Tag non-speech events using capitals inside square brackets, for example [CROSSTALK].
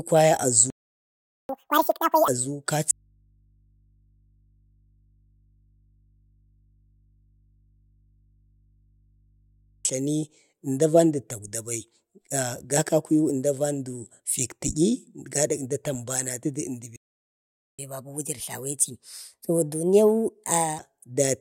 kwaya aʒu. kwari fik dawhaye aʒu, kachimok tlani ənda vandu takwda bai, ga kakuyi ənda vandu fik tə'yi da tambatu əmdə be wujur tlawechi so duniyau [HESITATION] daten